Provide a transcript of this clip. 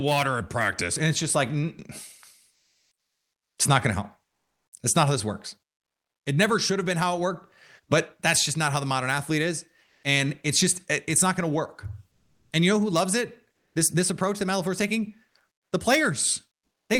water at practice. And it's just like it's not going to help. That's not how this works. It never should have been how it worked, but that's just not how the modern athlete is and it's just it's not going to work. And you know who loves it? This this approach that Matt LaFleur's taking, the players. They've